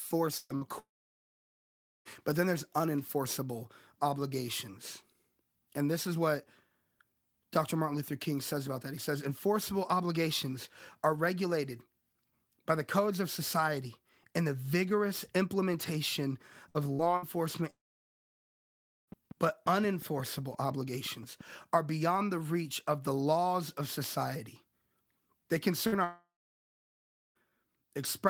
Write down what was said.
enforce them according But then there's unenforceable obligations. And this is what Dr. Martin Luther King says about that. He says, enforceable obligations are regulated by the codes of society and the vigorous implementation of law enforcement but unenforceable obligations are beyond the reach of the laws of society. They concern our expressions